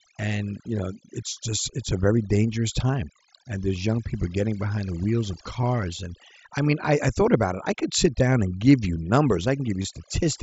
and you know it's just it's a very dangerous time. And there's young people getting behind the wheels of cars. And I mean, I, I thought about it. I could sit down and give you numbers. I can give you statistics.